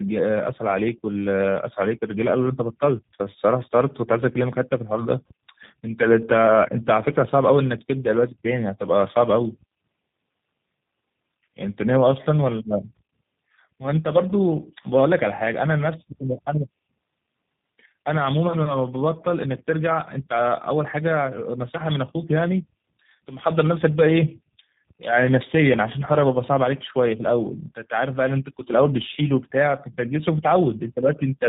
الج... اسال عليك وال اسال عليك الرجاله قالوا انت بطلت فالصراحه استغربت كنت عايز اكلمك حتى في الحوار ده انت انت انت على فكره صعب قوي انك تبدا دلوقتي تاني هتبقى صعب قوي يعني انت ناوي اصلا ولا وانت برضو بقول لك على حاجه انا نفسي انا انا عموما لما ببطل انك ترجع انت اول حاجه نصيحه من اخوك يعني انت محضر نفسك بقى ايه يعني نفسيا عشان الحوار بقى صعب عليك شويه في الاول انت انت عارف بقى ان انت كنت الاول بتشيل وبتاع فانت جسمك متعود انت دلوقتي انت